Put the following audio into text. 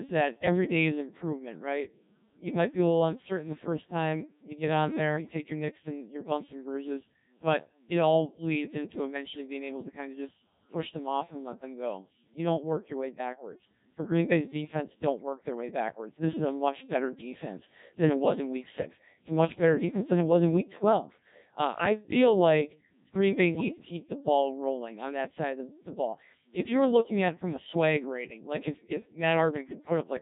is that every day is improvement, right? You might be a little uncertain the first time you get on there, maybe take your nicks and your bumps and bruises, but it all leads into eventually being able to kind of just push them off and let them go. You don't work your way backwards. For Green Bay's defense, don't work their way backwards. This is a much better defense than it was in week six. It's a much better defense than it was in week 12. Uh, I feel like – Green Bay needs keep the ball rolling on that side of the, the ball. If you were looking at from a swag rating, like if if Matt Arvin could put up like